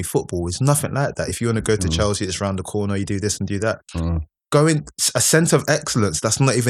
football is nothing like that if you want to go to mm. chelsea it's around the corner you do this and do that mm. going a sense of excellence that's not even